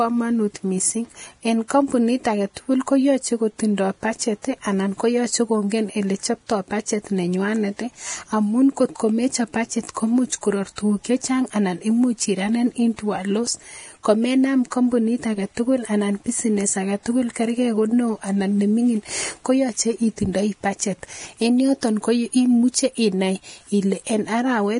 komonut missing en kampunit aketugul koyoche kotindoo budget anan koyoche kongen elechoptoo budget nenywanet ih amun kot ko mechop budget komuch koror tuguk chechang ana imuch iranen into a loss komenam kampunit aketugul anan business aketugul kergee ko neoo anan neming'in koyoche itindoi budget en yoton koimuche inai ile en arawet